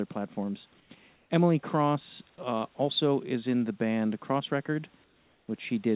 platforms. Emily Cross uh, also is in the band Cross Record, which she did